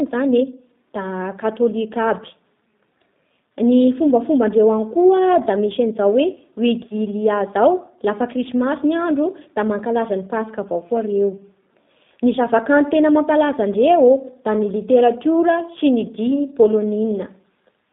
zany da katôlika aby. Ny fombafomba ndreo any koa da misy an'izao hoe wigilia zao lafa krisimasy ny andro. Da mankalaza ny pasika avao koa reo Ny zava-kanto tena mampalaza andreo ô, da ny literatiora sy ny dihy pôlôninina